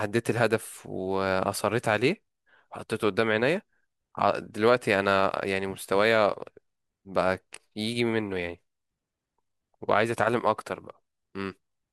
حددت الهدف واصريت عليه وحطيته قدام عينيا ع- دلوقتي انا يعني مستوايا بقى يجي منه يعني وعايز اتعلم اكتر بقى امم